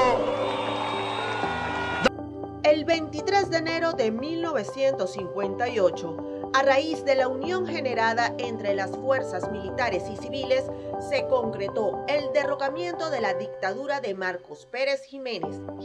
El 23 de enero de 1958, a raíz de la unión generada entre las fuerzas militares y civiles, se concretó el derrocamiento de la dictadura de Marcos Pérez Jiménez,